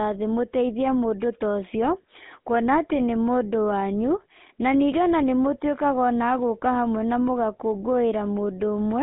thĩ mũteithie mũndũ ta ũcio, kuona atĩ nĩ mũndũ wanyu, na ningĩ ona nĩmũtwĩkaga ona agũka hamwe na mũgakũngũĩra mũndũ ũmwe,